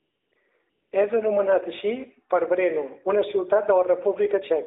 És anomenat així por Brno, una ciutat de la República Txeca.